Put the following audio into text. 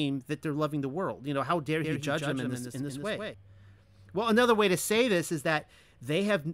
that they're loving the world? You know, how dare he judge them in this in this way? Well, another way to say this is that they have